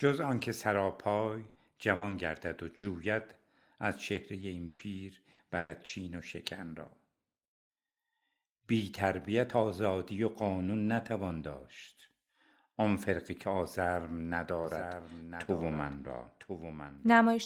جز آنکه سراپای جوان گردد و جوید از چهره این پیر برد چین و شکن را بی تربیت آزادی و قانون نتوان داشت آن فرقی که آزرم ندارد تو و من را نمایشنامه